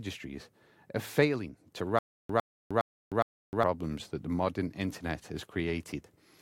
registries, are failing to rise problems that the modern internet has created.